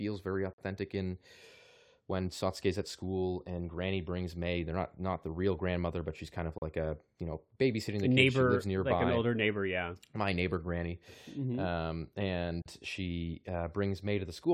feels very authentic in when Satsuki's at school and Granny brings May. They're not not the real grandmother, but she's kind of like a you know babysitting the neighbor lives nearby, like an older neighbor, yeah, my neighbor Granny. Mm-hmm. Um, and she uh, brings May to the school,